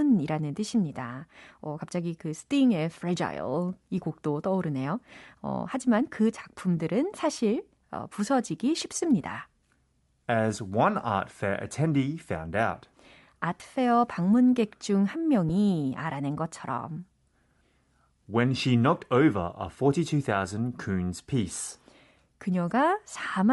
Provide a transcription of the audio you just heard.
쉬운이라는 뜻입니다. 어, 갑자기 그 스팅의 fragile 이 곡도 떠오르네요. 어, 하지만 그 작품들은 사실 어, 부서지기 쉽습니다. As one art fair attendee found out. 아트페어 방문객 중 한 명이 알아낸 것처럼 When she knocked over a 42,000 coon's piece. 그녀가 4만